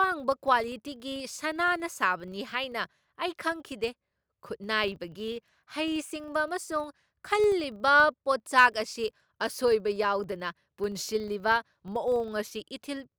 ꯑꯋꯥꯡꯕ ꯀ꯭ꯋꯥꯂꯤꯇꯤꯒꯤ ꯁꯅꯥꯅ ꯁꯥꯕꯅꯤ ꯍꯥꯏꯅ ꯑꯩ ꯈꯪꯈꯤꯗꯦ꯫ ꯈꯨꯠꯅꯥꯏꯕꯒꯤ ꯍꯩꯁꯤꯡꯕ ꯑꯃꯁꯨꯡ ꯈꯜꯂꯤꯕ ꯄꯣꯠꯆꯥꯛ ꯑꯁꯤ ꯑꯁꯣꯏꯕ ꯌꯥꯎꯗꯅ ꯄꯨꯟꯁꯤꯜꯂꯤꯕ ꯃꯑꯣꯡ ꯑꯁꯤ ꯏꯊꯤꯜ